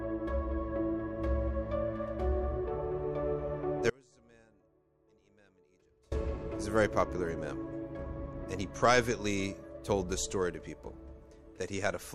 There He's a very popular imam. And he privately told this story to people that he had a